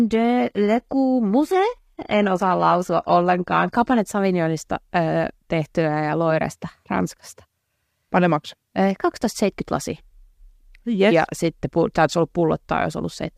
de Lecu Muse. En osaa lausua ollenkaan. Cabernet Savignonista äh, tehtyä ja Loiresta, Ranskasta. Paljon maksaa? Äh, 12,70 lasi. Yes. Ja sitten olisi ollut pullottaa, jos ollut 70.